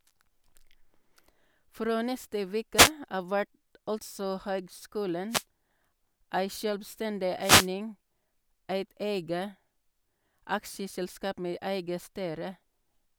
Frå neste veke av vert altså høgskulen ei sjølvstendig eining, eit eige aksjeselskap med eige styre.